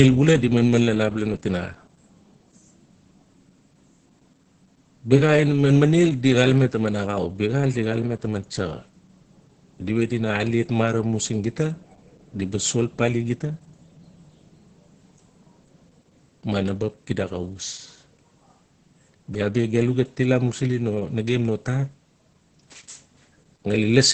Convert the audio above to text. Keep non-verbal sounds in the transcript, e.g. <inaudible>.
bula di ian abala no tinaxa. Biaxa manmanel di xalame taman axau biaxal di xalame taman tsaxa. Di we na aliet mara mu siin gita. di ba sol papali gita ma na ba xap xida xaa eas. Bia bi gelu ga til amusili no nagem non tat <noise> ngali lasi